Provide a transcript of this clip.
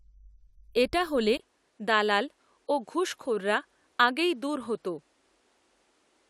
এটা হলে দালাল ও ঘুষখোররা আগেই দূর হত।